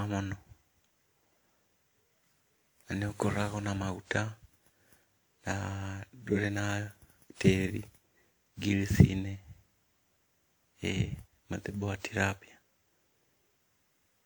mũno,, na nĩ ũkoragwo na maguta, na ndũrĩ na tĩri gills inĩ, ĩĩ mũthemba wa Tilapia